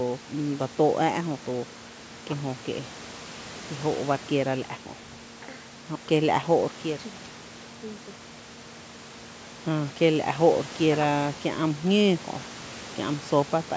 da tóó’ ä, jöto kie jö kie’ jóó’ ba re kiera la’ kö, kiela’ jóó re kiera, jää kiela’ jóó’ re kiera kiä’ mý jñóó kö’, kiä’ my sopa ta